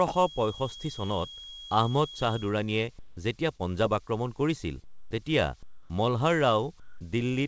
১৭৬৫ চনত আহমদ শ্বাহ দুৰাণীয়ে যেতিয়া পঞ্জাৱ আক্ৰমণ কৰিছিল, তেতিয়া মলহাৰ ৰাও দিল্লীত